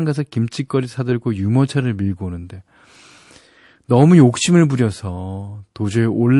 가서 김치거리 사들고 유모차를 밀고 오는데 너무 욕심을 부려서 도저히